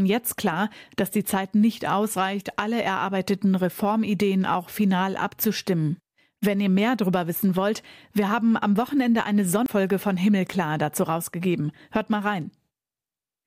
jetzt klar, dass die Zeit nicht ausreicht, alle erarbeiteten Reformideen auch final abzustimmen. Wenn ihr mehr darüber wissen wollt, wir haben am Wochenende eine Sonderfolge von Himmelklar dazu rausgegeben. Hört mal rein.